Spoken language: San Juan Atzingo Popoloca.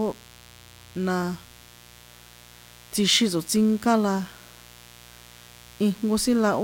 naaaaa, tsjixin tso̱tsinká la ijnko sin la